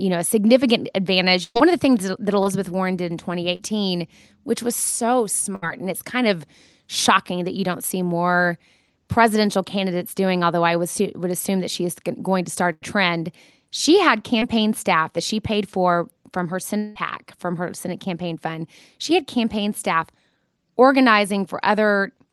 you know, a significant advantage. You know, one of the things that Elizabeth Warren did in 2018, which was so smart, and it's kind of shocking that you don't see more presidential candidates doing. Although I was, would assume that she is going to start a trend. She had campaign staff that she paid for from her Senate PAC, from her Senate campaign fund. She had campaign staff organizing for other